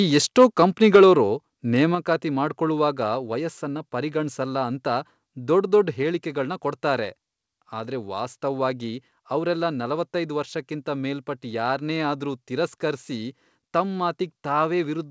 ಈ ಎಷ್ಟೋ ಕಂಪ್ನಿಗಳೋರು ನೇಮಕಾತಿ ಮಾಡ್ಕೊಳುವಾಗ ವಯಸ್ಸನ್ನ ಪರಿಗಣ್ಸಲ್ಲ ಅಂತ ದೊಡ್ದೊಡ್ ಹೇಳಿಕೆಗಳ್ನ ಕೊಡ್ತಾರೆ, ಆದ್ರೆ ವಾಸ್ತವ್ವಾಗಿ ಅವ್ರೆಲ್ಲ ನಲವತ್ತೈದ್ ವರ್ಷಕ್ಕಿಂತ ಮೇಲ್ಪಟ್ ಯಾರ್ನೇ ಆದ್ರೂ ತಿರಸ್ಕರ್ಸಿ ತಮ್ ಮಾತಿಗ್ ತಾವೇ